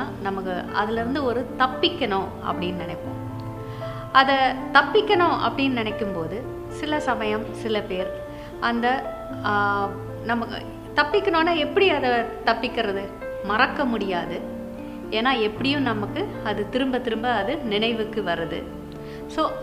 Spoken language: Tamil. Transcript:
நமக்கு அதுலேருந்து ஒரு தப்பிக்கணும் அப்படின்னு நினைப்போம் அதை தப்பிக்கணும் அப்படின்னு நினைக்கும்போது சில சமயம் சில பேர் அந்த நமக்கு தப்பிக்கணும்னா எப்படி அதை தப்பிக்கிறது மறக்க முடியாது ஏன்னா எப்படியும் நமக்கு அது திரும்ப திரும்ப அது நினைவுக்கு வருது ஸோ